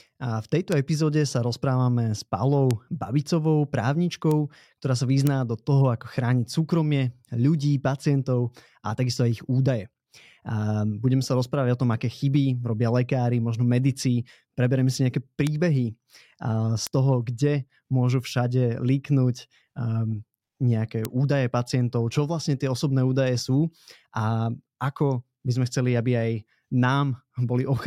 a v tejto epizóde sa rozprávame s Paulou Babicovou, právničkou, ktorá sa vyzná do toho, ako chrániť súkromie ľudí, pacientov a takisto aj ich údaje. A budem sa rozprávať o tom, aké chyby robia lekári, možno medici, prebereme si nejaké príbehy z toho, kde môžu všade líknuť ehm, nejaké údaje pacientov, čo vlastne tie osobné údaje sú a ako by sme chceli, aby aj nám boli